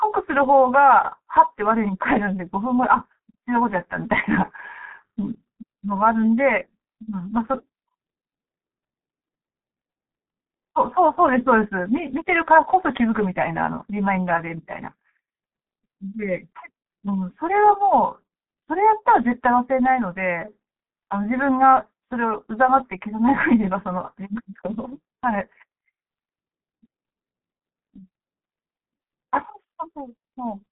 こくする方が、はって我に返るんで、5分後、あ、違うことやったみたいなうんのがあるんで、うん、まあ、そ、そう、そうそうです、そうです。み、見てるからこそ気づくみたいな、あの、リマインダーで、みたいな。で、うん、それはもう、それやったら絶対忘れないので、あの、自分がそれをうざがって消さない限りは、その、リマインダーを。はい。あ、そうそうそう。はい。